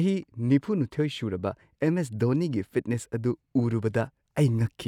ꯆꯍꯤ ꯴꯲ ꯁꯨꯔꯕ M. S. ꯙꯣꯅꯤꯒꯤ ꯐꯤꯠꯅꯦꯁ ꯑꯗꯨ ꯎꯔꯨꯕꯗ ꯑꯩ ꯉꯛꯈꯤ